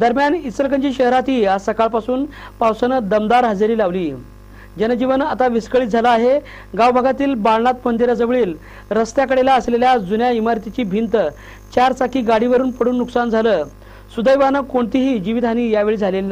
दरम्यान इचलकंजी शहरातही आज सकाळपासून पावसानं दमदार हजेरी लावली जनजीवन आता विस्कळीत झालं आहे गाव भागातील बाळनाथ मंदिराजवळील रस्त्याकडेला असलेल्या जुन्या इमारतीची भिंत चारचाकी गाडीवरून पडून नुकसान झालं सुदैवानं कोणतीही जीवितहानी यावेळी झालेली